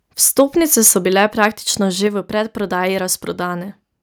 Vstopnice so bile praktično že v predprodaji razprodane.